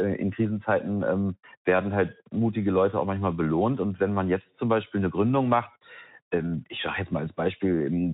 äh, in Krisenzeiten ähm, werden halt mutige Leute auch manchmal belohnt. Und wenn man jetzt zum Beispiel eine Gründung macht, ähm, ich sage jetzt mal als Beispiel im